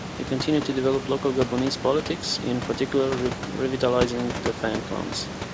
He continued to develop local Gabonese politics, in particular revitalizing the Fang clans.